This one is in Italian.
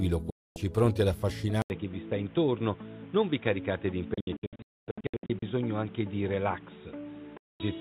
loquaci, pronti ad affascinare chi vi sta intorno. Non vi caricate di impegni eccessivi perché avete bisogno anche di relax. Sagittario,